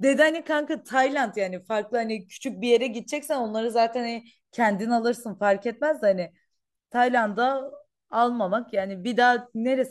dedi hani kanka Tayland yani farklı hani küçük bir yere gideceksen onları zaten hani kendin alırsın fark etmez de hani Tayland'a almamak yani bir daha neresi